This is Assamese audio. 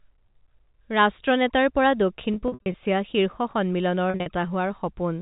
ৰাষ্ট্ৰনেতাৰ পৰা দক্ষিণ পূৱ এছিয়া শীৰ্ষ সন্মিলনৰ নেতা হোৱাৰ সপোণ